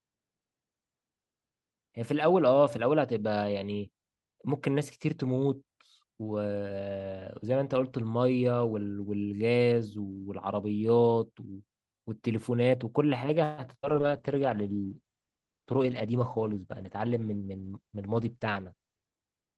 هي في الأول أه في الأول هتبقى يعني ممكن ناس كتير تموت و... وزي ما أنت قلت المية وال... والغاز والعربيات و... والتليفونات وكل حاجة هتضطر بقى ترجع للطرق القديمة خالص بقى نتعلم من من من الماضي بتاعنا